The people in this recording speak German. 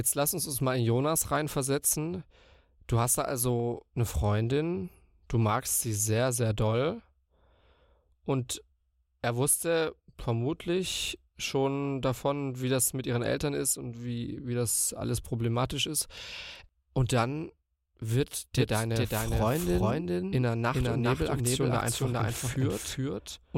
Jetzt lass uns uns mal in Jonas reinversetzen. Du hast da also eine Freundin, du magst sie sehr, sehr doll. Und er wusste vermutlich schon davon, wie das mit ihren Eltern ist und wie, wie das alles problematisch ist. Und dann wird dir deine Freundin in einer Nacht- und Nebelaktion da einfach entführt